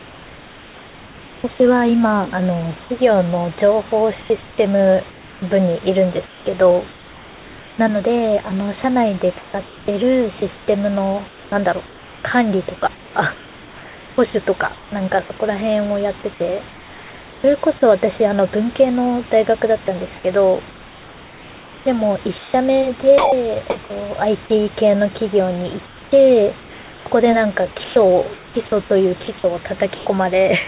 私は今、あの、企業の情報システム部にいるんですけど、なので、あの、社内で使ってるシステムの、なんだろう、管理とか、あ保守とか、なんかそこら辺をやってて、それこそ私、あの、文系の大学だったんですけど、でも、一社目で、えっと、IT 系の企業に行って、そこでなんか基礎を、基礎という基礎を叩き込まれ、